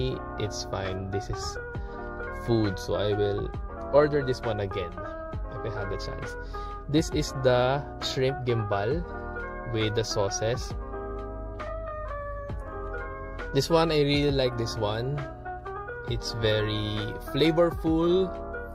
it's fine. This is food. So I will order this one again if I have the chance. This is the shrimp gimbap with the sauces. This one, I really like this one it's very flavorful